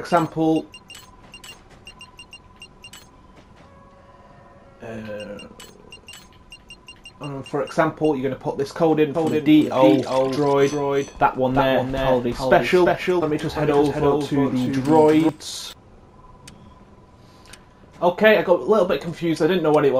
example, uh, um, for example, you're going to put this code in for the DO droid, that one there, holiday special. Let me just head over to the droids. Okay, I got a little bit confused. I didn't know what it